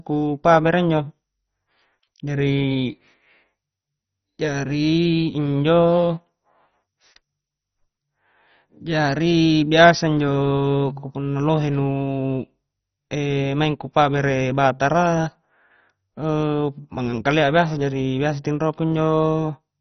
ku pabere injo, jari-jari injo jari biasa injo ka punna lohe nu maing ku pabere batara mangngang kalia a biasa jari biasa tinroku injo